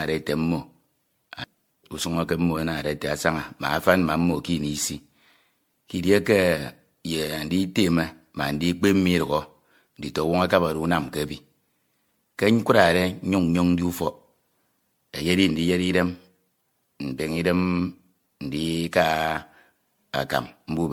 mmo usuñ eke anade ate mano asaña mbak ofan ma mmo kini isi kidieke ye anditeme ndito nwoñ akabade umam kr ebi ke nkwade nyin nyoñ ndi ufọk eyedi udiyere idem mbeñe idem ndika akan mbubreyi